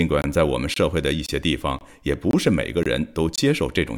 管在我们社会的一些地方，也不是每个人都接受这种